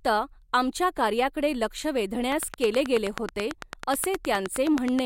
आमच्या कार्याकडे ल़क्ष वेधण्यास केले गेले होते असे त्यांचे म्हणणे